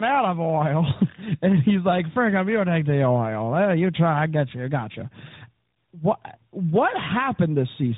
out of oil. and he's like, Frick, I'm to take the oil. Eh, you try, I got you, gotcha. What what happened this season?